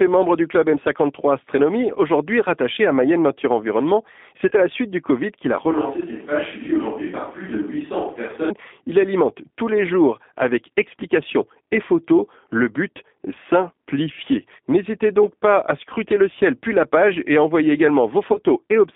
est membre du club M53 Astronomie, aujourd'hui rattaché à Mayenne Nature Environnement. C'est à la suite du Covid qu'il a relancé cette page suivie aujourd'hui par plus de 800 personnes. Il alimente tous les jours, avec explications et photos, le but simplifié. N'hésitez donc pas à scruter le ciel puis la page et envoyez également vos photos et